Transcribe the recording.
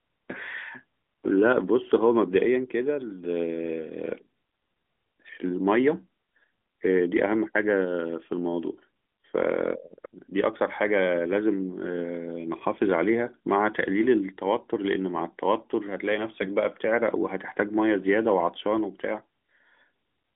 لا بص هو مبدئيا كده ال- المية آه، دي أهم حاجة في الموضوع فدي أكتر حاجة لازم آه، نحافظ عليها مع تقليل التوتر لأن مع التوتر هتلاقي نفسك بقى بتعرق وهتحتاج مية زيادة وعطشان وبتاع